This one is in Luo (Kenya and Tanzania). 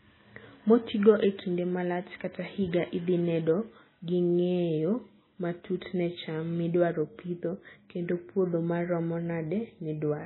motigo e kinde malach kata higa idhi nedo gi ng'eyo matut ne cham midwaro pidho kendo puodho maromo nade midwaro